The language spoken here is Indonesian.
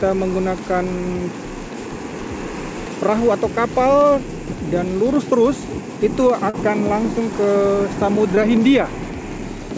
menggunakan perahu atau kapal dan lurus terus itu akan langsung ke Samudra Hindia